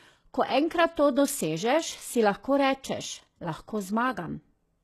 Ko enkrat to dosežeš, si lahko rečeš: 'Lahko zmagam.